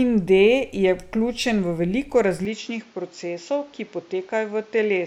D je vključen v veliko različnih procesov, ki potekajo v telesu.